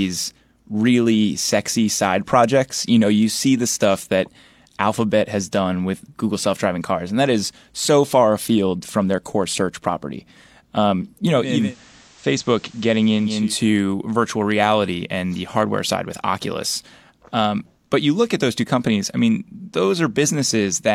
these really sexy side projects. You know, you see the stuff that Alphabet has done with Google self-driving cars, and that is so far afield from their core search property um, you know, even Facebook getting into virtual reality and the hardware side with Oculus. Um, but you look at those two companies, I mean, those are businesses that